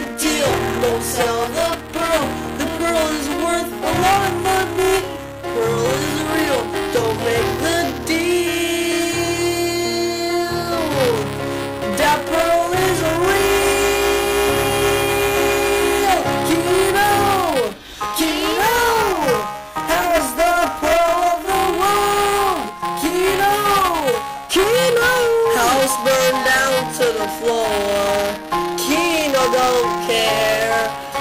deal, don't sell the pearl. The pearl is worth a lot of money. Pearl is real, don't make the deal. That pearl is real. Kino, Kino has the pearl of the world. Kino, Kino. House burned down to the floor. Kino don't care